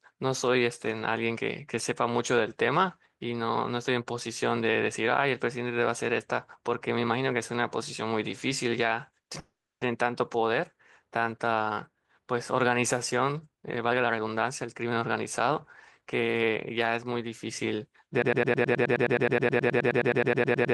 no soy, este, alguien que, que sepa mucho del tema y no, no estoy en posición de decir, ay, el presidente debe hacer esta, porque me imagino que es una posición muy difícil. Ya tienen tanto poder, tanta, pues, organización, eh, valga la redundancia, el crimen organizado, que ya es muy difícil